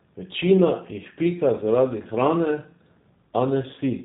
Večina jih pika zaradi hrane, a ne vsi.